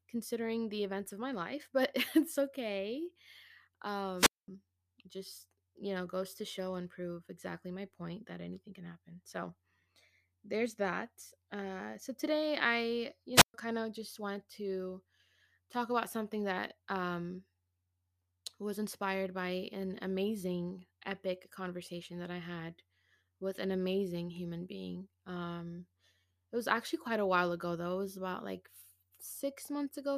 considering the events of my life, but it's okay. Um, just you know, goes to show and prove exactly my point that anything can happen. So there's that. Uh, so today I, you kind of just want to talk about something that um, was inspired by an amazing, epic conversation that I had with an amazing human being. Um, it was actually quite a while ago, though. It was about like six months ago,